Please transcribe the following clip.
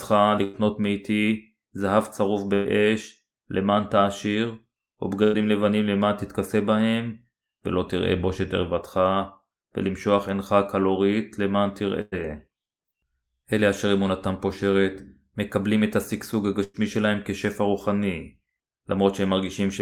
לקנות מאיתי, זהב צרוף באש, למען תעשיר, או בגדים לבנים למען תתכסה בהם, ולא תראה בושת ערוותך, ולמשוח עינך קלורית למען תראה. אלה אשר אמונתם פושרת, מקבלים את השגשוג הגשמי שלהם כשפע רוחני. למרות שהם מרגישים שהם